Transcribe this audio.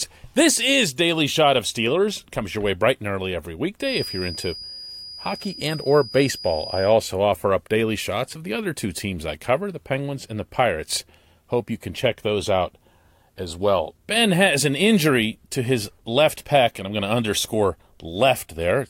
This is Daily Shot of Steelers. Comes your way bright and early every weekday if you're into hockey and or baseball. I also offer up daily shots of the other two teams I cover, the Penguins and the Pirates. Hope you can check those out as well. Ben has an injury to his left pec, and I'm going to underscore left there.